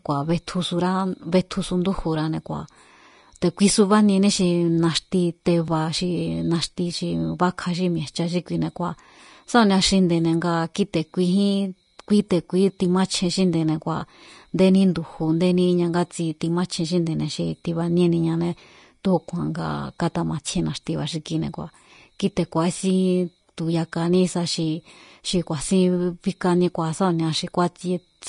Te̱ku̱a̱ betjusurá, betju su ndújura̱ne̱ kua̱ te̱ kuisu baniení xi naxti teba xi naxti xi bákja xí mi̱e̱jcha xí kuine̱ kua̱ sá ku̱nia xi nde̱ne̱ kíte̱ kuijín, kíte̱ kuijín timáchjen xínde̱ne̱ kua̱ ndéní ndu̱ju̱ ndéní ñangátsi timáchjen xínde̱ne̱ xi tibaníeniané tu̱úku̱a̱n nga kátamatsjie naxtiba̱ xi kuine̱ kíte̱ ku̱a̱ísín tu̱ yakaní sá xi xi ku̱a̱sín bíkaníé kua̱ sá ku̱nia xi kúátsieé